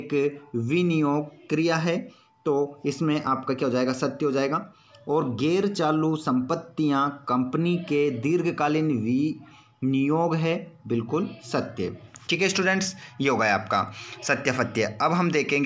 एक विनियोग क्रिया है तो इसमें आपका क्या हो जाएगा सत्य हो जाएगा और गैर चालू संपत्तियां कंपनी के दीर्घकालीन नियोग है बिल्कुल सत्य ठीक है स्टूडेंट्स ये हो गया आपका सत्य फत्य अब हम देखेंगे